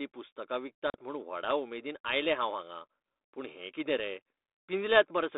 पुस्तकां विकतात म्हूण व्हडा उमेदीन आयलें हांव हांगां. पूण हें कितें रे, पिंजल्यांत मरे